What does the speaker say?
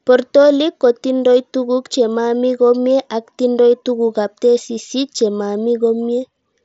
Portolit kotindotuguk chemami komie ak tindoi tugukab tesisyit chemami komie